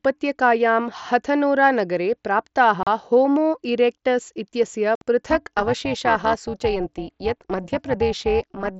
उपत्यकायां हथनोरानगरे प्राप्ताः होमो इरेक्टस् इत्यस्य पृथक् अवशेषाः सूचयन्ति यत् मध्यप्रदेशे